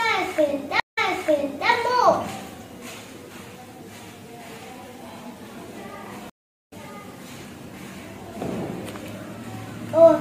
Circle the more.